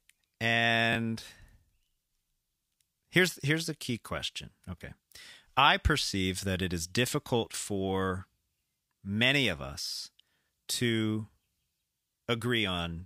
And here's here's the key question. Okay. I perceive that it is difficult for many of us to agree on